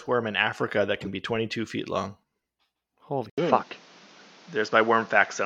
earthworm in africa that can be 22 feet long holy Good. fuck there's my worm fact zone